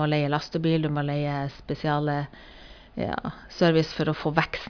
leie lastebil, du må leie spesiale, ja, service for å få vekk